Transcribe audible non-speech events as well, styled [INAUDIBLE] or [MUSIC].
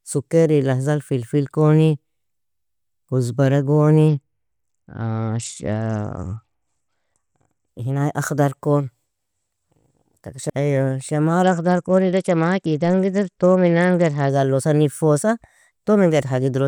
sukeri lahzal filfil koni, kuzbara goni, [HESITATION] hinay akhdar kon, shamar akhdar kon, idacha magitang idirr, tominan gadhag allosa, nifosa, tomin gadhag